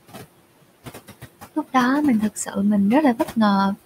lúc đó mình thật sự mình rất là bất ngờ